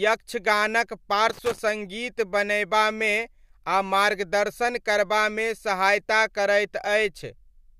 यक्षगानक पार्श्वसङ्गीत बनयबामे आ मार्गदर्शन करबामे सहायता करैत अछि।